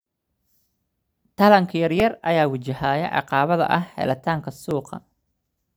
Taranka yaryar ayaa wajahaya caqabada ah helitaanka suuqa.